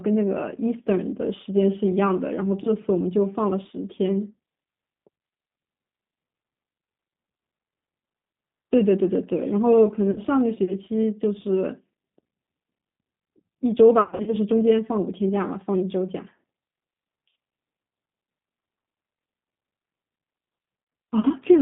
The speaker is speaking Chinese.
跟那个 Eastern 的时间是一样的，然后这次我们就放了十天。对对对对对，然后可能上个学期就是一周吧，因为就是中间放五天假嘛，放一周假。啊，这样